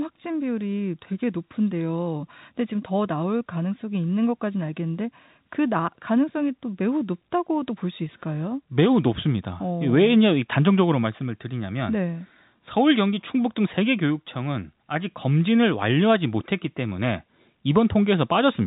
확진 비율이 되게 높은데요. 근데 지금 더 나올 가능성이 있는 것까지는 알겠는데 그 나, 가능성이 또 매우 높다고도 볼 수 있을까요? 매우 높습니다. 어. 왜냐 단정적으로 말씀을 드리냐면 네. 서울, 경기, 충북 등세계 교육청은 아직 검진을 완료하지 못했기 때문에 이번 통계에서 빠졌습니다.